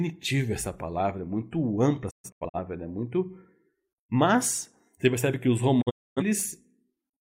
definitiva essa palavra, é muito ampla essa palavra, é né? muito. Mas você percebe que os romanos eles